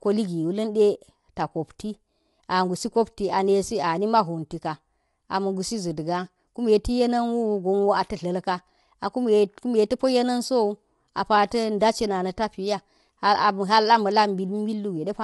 koli gi wulin deta kabti a ngusi kopti anesi a nima hwenti ka a ma ngusi zat ga kinne ta̱ yenan wo a ta̱ tlal ka̱ akume ta po yemin sowu a ta̱ cicina na ta fiya hal ama lak mbi hugwe de